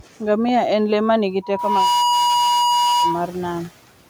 Ngamia en le ma nigi teko mang'eny kendo ma nigi nyalo mar nano.